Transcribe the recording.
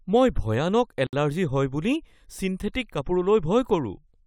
মই ভয়ানক এলাৰ্জি হয় বুলি ছিণ্ঠেটিক কাপোৰলৈ ভয় কৰোঁ।